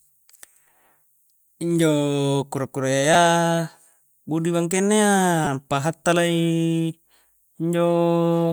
injo kura-kurayya iya budui bangkengna iyya pahattalai injooo